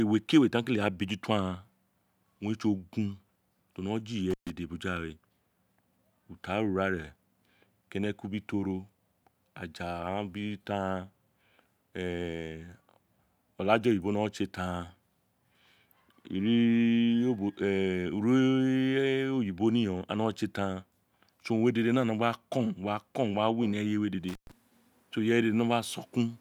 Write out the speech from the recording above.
ewe ki ewe ti a wa bejuto araran owun re tse ogun ti o no jirin iriye dede boys we ra to urare keneku bi toro aja ghaan bi taran we olala oyibo no tse taran ira oyibo ni yon na tse taran owu re tse ti urun ute dede gba no kon wa no kon ni eyewe dede ireye dede ghaan no sokun